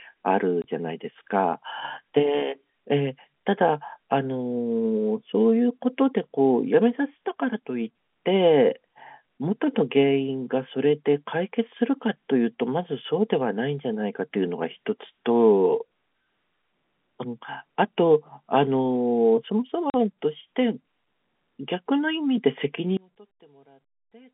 あるじゃないですか。で、えーただ、あのーそういうことで、こう、やめさせたからといって、元の原因がそれで解決するかというと、まずそうではないんじゃないかというのが一つと、うんあと、あのーそもそも論として逆の意味で責任を取ってもらって、